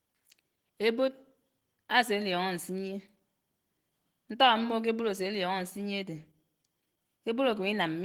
Ebod, ase aliongo ansiyie. Ntak amogò ke ebod ase aliongo ansinyie ade ke'bod ekemi inami